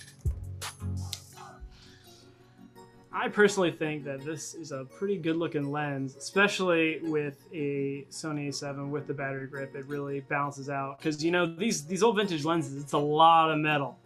I personally think that this is a pretty good looking lens, especially with a Sony a7 with the battery grip. It really balances out because you know these these old vintage lenses, it's a lot of metal.